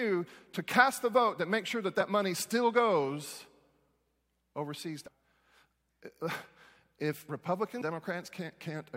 you to cast the vote that makes sure that that money still goes overseas to If Republicans Democrats can't, can't